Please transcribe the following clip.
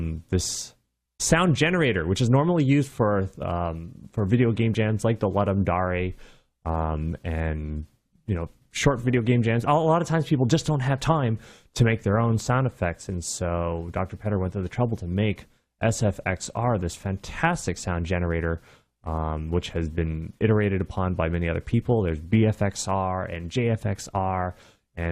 this sound generator, which is normally used for um, for video game jams like the Ludum Dare, um, and you know short video game jams. A lot of times people just don't have time to make their own sound effects, and so Dr. Petter went through the trouble to make SFXR, this fantastic sound generator. Um, which has been iterated upon by many other people. There's BFXR and JFXR and